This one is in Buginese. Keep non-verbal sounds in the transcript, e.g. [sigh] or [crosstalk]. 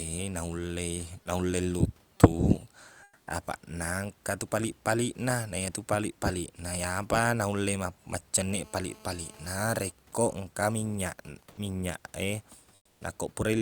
e naullei- naulle [noise] luttu apaqna engka tu paliq-paliqna na iyatu paliq-paliqna iyapa naulle map- maccenneq paliq-paliqna rekko engka minnyak minnyak e nako pura